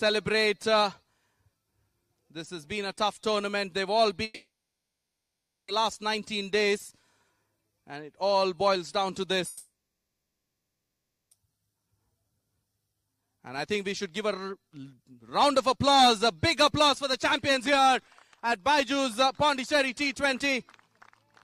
celebrate. Uh, this has been a tough tournament. They've all been last 19 days. And it all boils down to this. And I think we should give a round of applause, a big applause for the champions here at Byju's uh, Pondicherry T20.